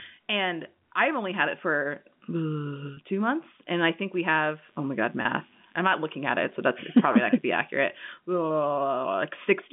and I've only had it for uh, two months, and I think we have. Oh my god, math! I'm not looking at it, so that's probably that could be accurate. Uh, like sixty,